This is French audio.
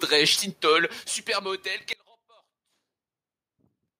Godrej Cinthol Supermodel qu'elle